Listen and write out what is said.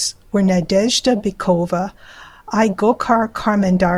were Nadezhda Bykova, I. Gokhar-Kharmandaryan,